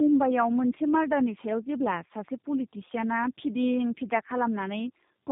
मुम्बाइयाव मोनसे मारडारनि सायाव जेब्ला सासे पलिटिसियानआ फिदिं फिदा खालामनानै